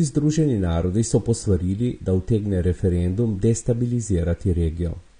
Združeni narodi so posvarili, da utegne referendum destabilizirati regijo.